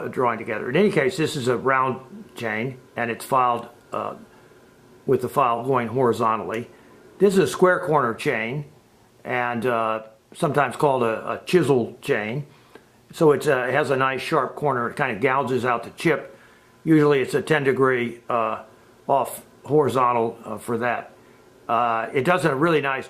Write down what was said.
drawing together. In any case, this is a round chain, and it's filed uh, with the file going horizontally. This is a square corner chain, and sometimes called a, a, chisel chain. So it has a nice sharp corner. It kind of gouges out the chip. Usually, it's a 10 degree off horizontal uh, for that. Uh, it does a really nice